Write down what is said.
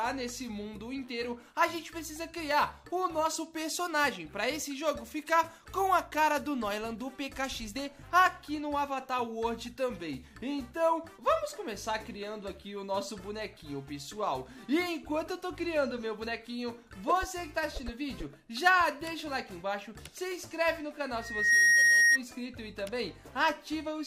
nesse mundo inteiro, a gente precisa criar o nosso personagem para esse jogo ficar com a cara do Noiland do PKXD aqui no Avatar World também. Então, vamos começar criando aqui o nosso bonequinho, pessoal. E enquanto eu tô criando meu bonequinho, você que tá assistindo o vídeo, já deixa o like embaixo, se inscreve no canal se você ainda não for inscrito e também ativa o